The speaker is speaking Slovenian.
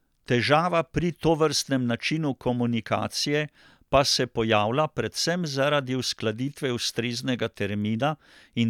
Težava pri tovrstnem načinu komunikacije pa se pojavlja predvsem zaradi uskladitve ustreznega termina in